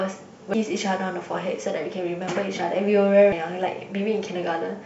when kiss each other on the forehead so that we can remember each other then we were very young like maybe kindergarten